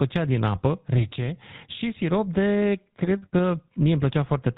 făcea din apă rece și sirop de, cred că, mie îmi plăcea foarte